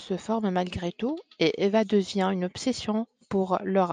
se forme malgré tout, et Eva devient une obsession pour Laura.